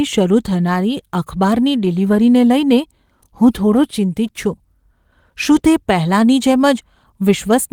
શરૂ થનારી અખબારની ડિલિવરીને લઈને હું થોડો ચિંતિત છું. શું તે પહેલાની જેમ જ વિશ્વસનીય